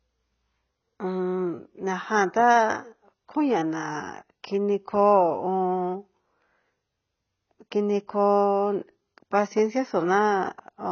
Mmm kajan ta konía na kini kó ho o on. kini kó paciencía xó na ho